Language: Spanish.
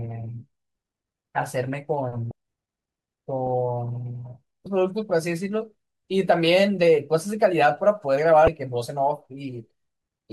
hacerme con con productos, por así decirlo, y también de cosas de calidad para poder grabar de que voz en off y,